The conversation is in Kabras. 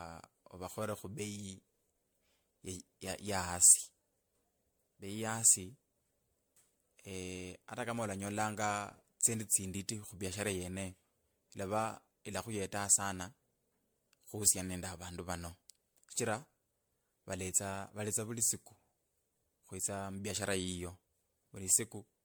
ovakholere khubei ye, ya asi. Bei ya asi ata kama alanyolanga sana khuhusiana nende vandu vano, shichira valetsa valetsa vuli siku khetias mubiashara yiyo, vili siku